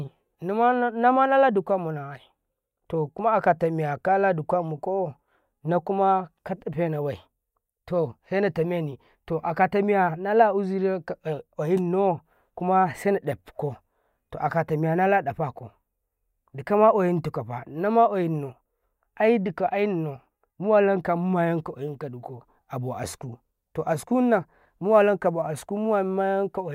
dukamuninannan mala duka mu na ai to kuma akata miya kalada kamu kau na kuma kaɗa fena bai to sena tamene to aka tamiya nala uzuri ka ƙwayinnau kuma sena dafkau to akata miya naka ɗafakau dikama ƙwayintikafa almama ƙwayimau aidika ai ƙwayinnau muwa lanka mayan ƙwayin ka dikau abo asku to askuna muwalanka bo asku ayan ka ƙwa